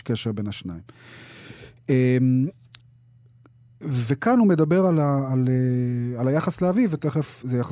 קשר בין השניים. אמ, וכאן הוא מדבר על, ה, על, אה, על היחס לאביו, ותכף זה